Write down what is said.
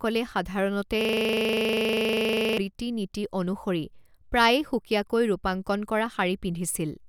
সাধাৰণতে ৰীতি নীতি অনুসৰি প্ৰায়ে সুকীয়াকৈ ৰূপাঙ্কণ কৰা শাড়ী পিন্ধিছিল।